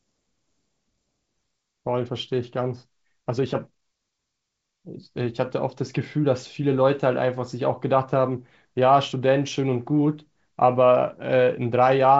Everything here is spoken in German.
Vor allem verstehe ich ganz. Also ich habe Ich, äh, ich hatte oft das Gefühl, dass viele Leute halt einfach sich auch gedacht haben, ja, Student, schön und gut, aber äh, in drei Jahren